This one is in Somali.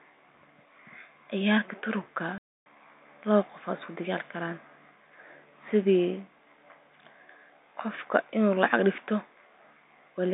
Ciyarta turubka lawa qoof aya iskudigali karaan sidhi qofka inuu lacaq digto oo